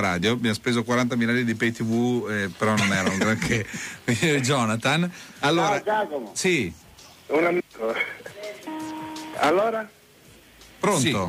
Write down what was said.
radio, abbiamo speso 40.000 lire di pay TV, eh, però non era un granché. Jonathan. Allora, ah, Giacomo. Sì. Un amico. Allora? Pronto? Sì,